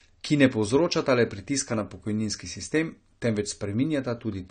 Ki ne povzročata le pritiska na pokojninski sistem, temveč spreminjata tudi